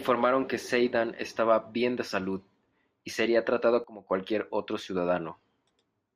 Informaron que Zeidan estaba "bien de salud" y sería tratado "como cualquier otro ciudadano".